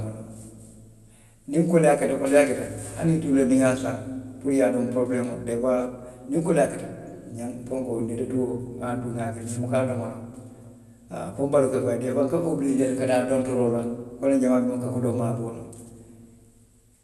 noo. Niŋ koleyaa keta, koleyaa keta. haani ňiŋ tulu wuleŋo niŋ nŋa saŋ, puru i ye a domo, porobuleemoo loŋ. Dee fuwaa. niŋ koleyaa keta, ňaŋ, netetuo. nŋa tuu nŋa ke haa, fo nbaloo ka faa i ye. Dee fuwaa nka obilisee le ka taa dontoroo la. wolaŋ na jamaa buka kodoo maaboo noo.